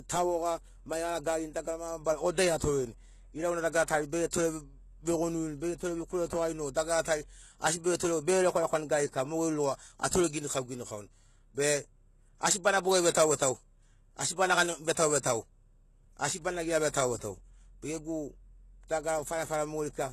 tavoga mai aragagirini dagara mabarana odai atorerini ilau na dagara tari bege tore vegonurini bege tore vekuretogarini e dagara tari asi bege torerini bege lekwalekwani gariri kika mogeri logo atore ginikau ginikauni be asi bana boge vetauvetau asi bana gani vetauvetau asi bana gea- vetauvetau. be geu dagara farefare mogeri kika